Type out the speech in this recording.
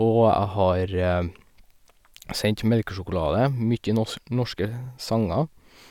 Og jeg har sendt melkesjokolade, mye nos norske sanger,